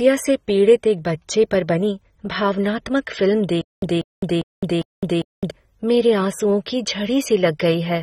से पीड़ित एक बच्चे पर बनी भावनात्मक फिल्म देखी मेरे आँसुओं की झड़ी सी लग गई है।